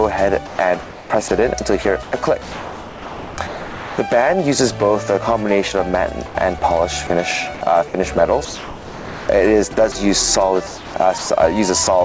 go ahead and press it in until you hear a click. The band uses both a combination of matte and polished finish, uh, finish metals. It is, does use solid, uh, uh, use a solid